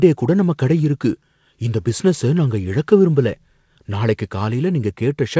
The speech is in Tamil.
கூட நம்ம கடை இருக்கு, இந்த பிசினஸ நாங்க இழக்க விரும்பல, நாளைக்கு காலைல நீங்க கேட்ட